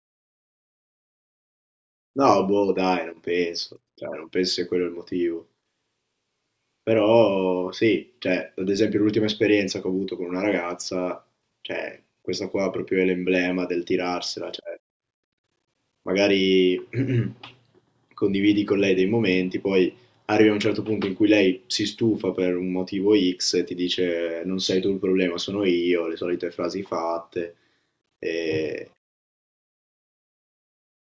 No, boh, dai, non penso, cioè, non penso sia quello il motivo. Però sì, cioè, ad esempio l'ultima esperienza che ho avuto con una ragazza, cioè, questa qua proprio è l'emblema del tirarsela, cioè, magari condividi con lei dei momenti, poi arrivi a un certo punto in cui lei si stufa per un motivo X e ti dice non sei tu il problema, sono io, le solite frasi fatte, e